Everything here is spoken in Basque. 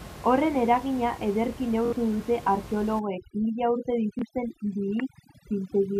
Horren eragina ederki neurtu dute arkeologoek mila urte dituzten bihi-biltegietan.